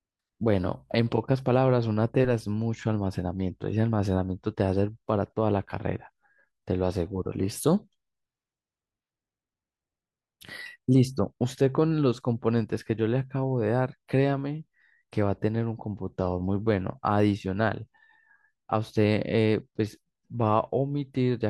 Bueno, en pocas palabras, una tera es mucho almacenamiento. Ese almacenamiento te va a hacer para toda la carrera, te lo aseguro. ¿Listo? Listo. Usted con los componentes que yo le acabo de dar, créame que va a tener un computador muy bueno. Adicional, a usted eh, pues va a omitir, ya